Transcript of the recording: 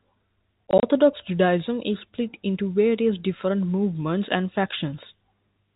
Orthodox Judaism is split into various different movements and factions.